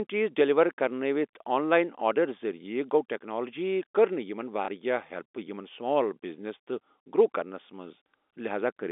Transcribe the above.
چیٖز ڈیلور کرنٲوِتھ online order ذٔریعہٕ گوٚو ٹٮ۪کنالجی کٔر نہٕ یِمن واریاہ ہٮ۪لٕپ یِمن سُمال بِزنسن تہٕ گرو کرنس منٛزلہذا کٔرتھ